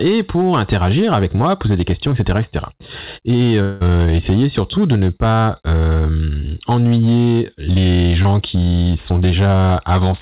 et pour interagir avec moi, poser des questions, etc. etc. Et euh, essayer surtout de ne pas euh, ennuyer les gens qui sont déjà